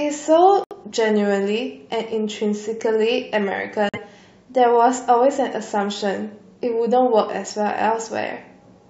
is so genuinely and intrinsically American there was always an assumption it wouldn't work as well elsewhere